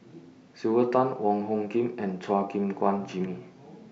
Sylvia Tan Wong Hung Khim and Chua Gim Guan Jimmy